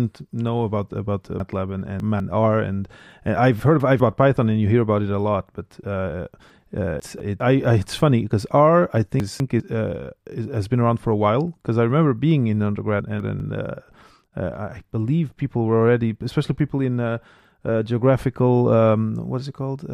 wouldn't know about about uh, MATLAB and, and R, and, and, I've I've heard about Python, and you hear about it a lot, but uh, uh, it's I, I, it's funny because R I think is, uh, is, has been around for a while because I remember being in undergrad and and uh, I believe people were already, especially people in geographical um, what is it called?